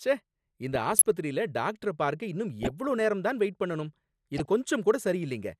ச்சே! இந்த ஆஸ்பத்திரில டாக்டர பார்க்க இன்னும் எவ்ளோ நேரம் தான் வெயிட் பண்ணனும், இது கொஞ்சம் கூட சரி இல்லங்க.